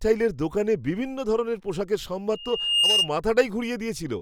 লাইফস্টাইলের দোকানে বিভিন্ন ধরনের পোশাকের সম্ভার তো আমার মাথাটাই ঘুরিয়ে দিয়েছিল!